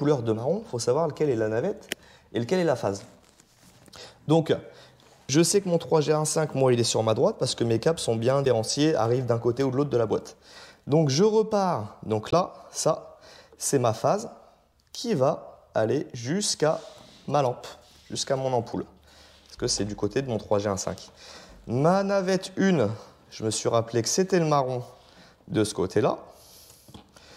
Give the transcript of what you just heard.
couleurs de marron, il faut savoir lequel est la navette et lequel est la phase. Donc, je sais que mon 3G15, moi, il est sur ma droite parce que mes caps sont bien différenciés, arrivent d'un côté ou de l'autre de la boîte. Donc je repars, donc là, ça, c'est ma phase qui va aller jusqu'à ma lampe, jusqu'à mon ampoule. Parce que c'est du côté de mon 3G15. Ma navette 1, je me suis rappelé que c'était le marron de ce côté-là.